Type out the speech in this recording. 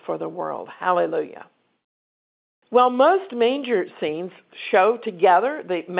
for the world. Hallelujah. Well, most manger scenes show together the